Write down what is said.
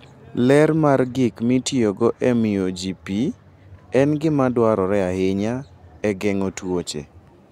Ler mar gik mitiyogo e miyo ji pi en gima dwarore ahinya e geng'o tuoche.